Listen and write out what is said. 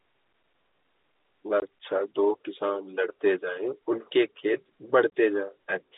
अच्छा दो किसान लड़ते जाएं उनके खेत बढ़ते जाएं अच्छा